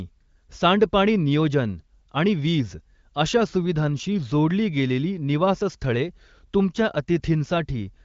सांडपाणी नियोजन आणि वीज अशा सुविधांशी जोडली गेलेली निवासस्थळे तुमच्या अतिथींसाठी